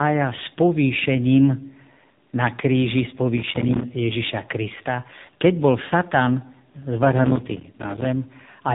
spája s povýšením na kríži, s povýšením Ježiša Krista, keď bol Satan zvrhnutý na zem a